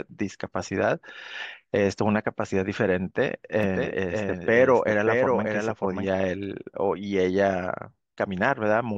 discapacidad, esto, una capacidad diferente, eh, este, pero era la forma en que se podía él o, y ella caminar, ¿verdad?